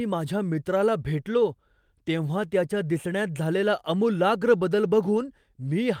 माझ्या मित्राला भेटलो तेव्हा त्याच्या दिसण्यात झालेला आमुलाग्र बदल बघून मी